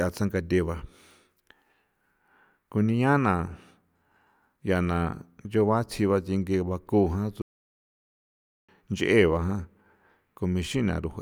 tjsangate ba kunia na ncha na yua tsji ba thi ngiva ko jan ncheꞌeba k ixin naa ru